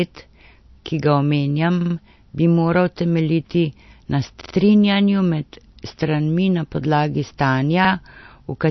ki ga omenjam, bi moral temeljiti na strinjanju med stranmi na podlagi stanja, v